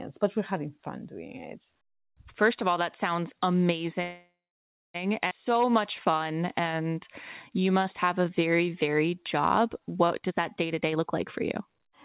but we're having fun doing it. First of all, that sounds amazing and so much fun. And you must have a very varied job. What does that day to day look like for you?